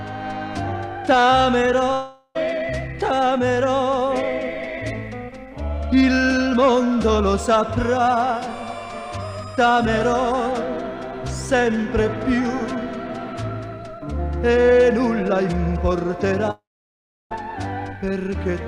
Tamerò, tamerò, il mondo lo saprà, tamerò sempre più e nulla importerà perché